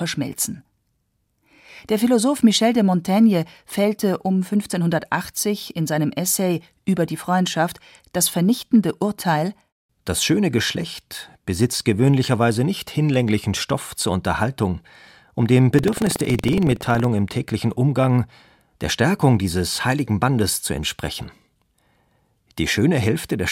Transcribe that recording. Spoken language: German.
verschmelzen. Der Philosoph Michel de Montaigne fällte um 1580 in seinem Essay über die Freundschaft das vernichtende Urteil Das schöne Geschlecht besitzt gewöhnlicherweise nicht hinlänglichen Stoff zur Unterhaltung, um dem Bedürfnis der Ideenmitteilung im täglichen Umgang, der Stärkung dieses heiligen Bandes zu entsprechen. Die schöne Hälfte der